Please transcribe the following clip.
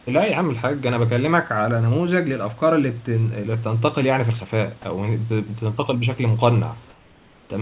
لا يا عم الحاج أنا بكلمك على نموذج للأفكار اللي, بتن... اللي بتنتقل يعني في الخفاء أو بت- بتنتقل بشكل مقنع